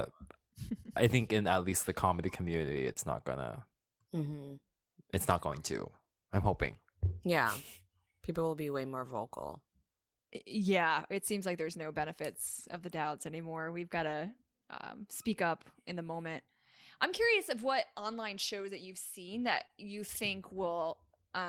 I think in at least the comedy community, it's not gonna. Mm-hmm. It's not going to. I'm hoping. Yeah, people will be way more vocal. Yeah, it seems like there's no benefits of the doubts anymore. We've got to um, speak up in the moment. I'm curious of what online shows that you've seen that you think will